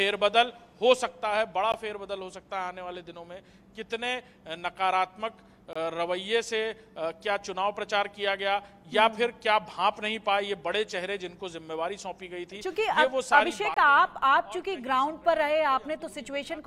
फेरबदल हो सकता है बड़ा फेरबदल हो सकता है आने वाले दिनों में कितने नकारात्मक रवैये से क्या चुनाव प्रचार किया गया या हम्म। फिर क्या भाप नहीं पाए ये बड़े चेहरे जिनको जिम्मेवारी सौंपी गई थी चूंकि अभिषेक आप आप चूंकि ग्राउंड पर रहे आपने तो सिचुएशन को